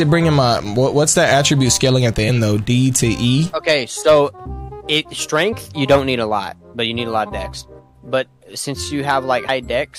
it bringing my what, What's that attribute scaling at the end though? D to E. Okay, so it strength you don't need a lot, but you need a lot of dex. But since you have like high dex,